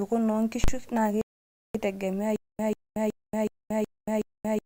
mpekun oonkishu neitegeme